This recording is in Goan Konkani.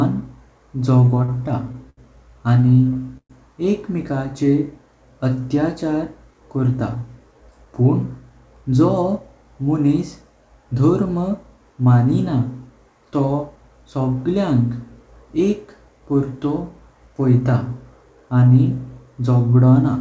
झोगोटा आनी एकमेकाचेर अत्याचार कोर्टा। पण जो मनीस धरम मानिना तोह सगळ्यांक एक पुर्तो पोयता आनी झगडना।